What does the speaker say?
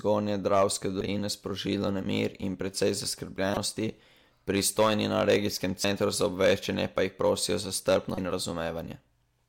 zgornje Dravske doline sprožilo nemir in precej zaskrbljenosti, pristojni na regijskem centru za obveščanje pa jih prosijo za strpnost in razumevanje.